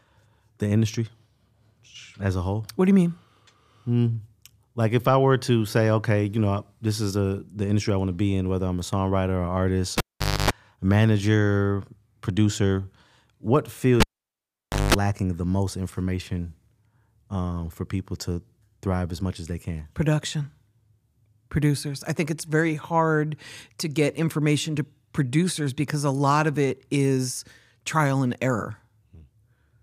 the industry as a whole? What do you mean? Mm like if I were to say, okay, you know, this is the the industry I want to be in, whether I'm a songwriter, or artist, manager, producer, what field lacking the most information um, for people to thrive as much as they can? Production, producers. I think it's very hard to get information to producers because a lot of it is trial and error.